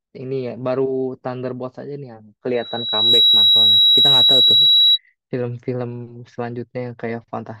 Ini ya, baru Thunderbolts aja nih yang kelihatan comeback Marvelnya. Kita nggak tahu tuh film-film selanjutnya yang kayak Fantastic